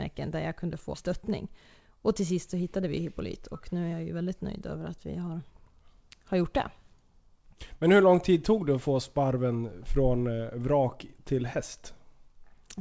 där jag kunde få stöttning. Och till sist så hittade vi Hippolyt och nu är jag ju väldigt nöjd över att vi har, har gjort det. Men hur lång tid tog det att få sparven från eh, vrak till häst?